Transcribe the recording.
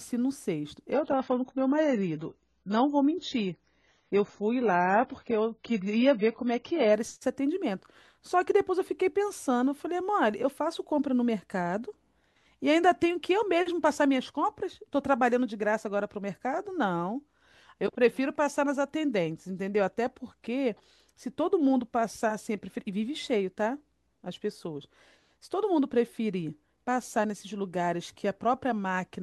assim no cesto. Eu tava falando com meu marido, não vou mentir. Eu fui lá porque eu queria ver como é que era esse atendimento. Só que depois eu fiquei pensando, eu falei, mole, eu faço compra no mercado e ainda tenho que eu mesmo passar minhas compras? Estou trabalhando de graça agora para o mercado? Não. Eu prefiro passar nas atendentes, entendeu? Até porque se todo mundo passar sempre, e vive cheio, tá? As pessoas. Se todo mundo preferir passar nesses lugares que a própria máquina,